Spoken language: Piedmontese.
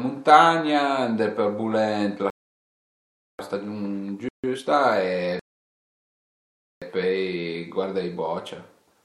muntagna, andé për bulé ënt la stagiun giüsta e pöi guardé i bocia